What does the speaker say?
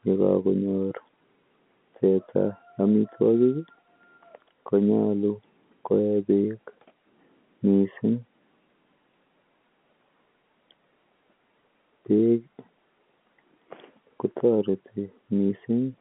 yekagonyor teta amitwogik konyalu koe peek mising' peek kotoreti mising'